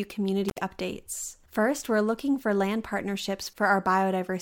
community updates. First, we're looking for land partnerships for our biodiversity